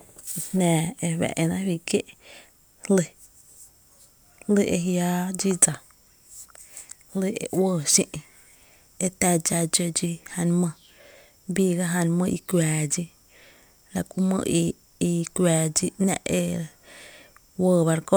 jnaa, e fá’ e ‘náá’ fí kié’ jlí e jiaa dxí dsa, jjý e uɇɇ xÿ’ dxí dsa, e tä dxá dxó dxí jan mý, bii ga jna mý ikuⱥⱥ dxí la ku mý i kuⱥⱥ dxí’ ‘ nⱥ’ e uɇɇ ba re kó’